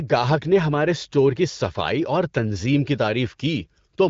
ایک گاہک نے ہمارے اسٹور کی صفائی اور تنظیم کی تعریف کی تو